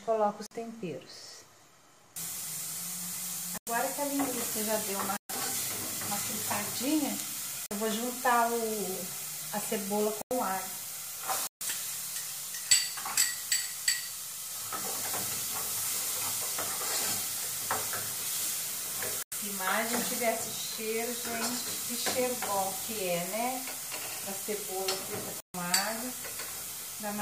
coloca os temperos. Agora que a linguiça já deu uma, uma fritadinha, eu vou juntar o, a cebola com o alho. Se imagem tivesse cheiro, gente, que cheiro bom que é, né? Da cebola frita com alho. Ainda